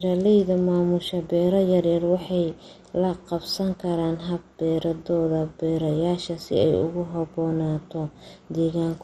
Beeralayda maamusha beero yaryar waxay la qabsan karaan hab-beeradooda beerashada si ay ugu habboonaato deegaankooda.